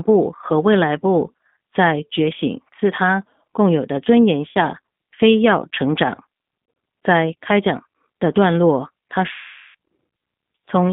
部和未来部在觉醒、自他共有的尊严下，非要成长。在开讲的段落，他从